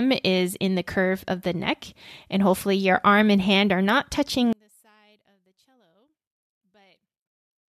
is in the curve of the neck, and hopefully your arm and hand are not touching the side of the cello, but